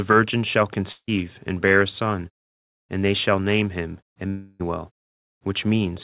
virgin shall conceive and bear a son, and they shall name him Emmanuel, which means,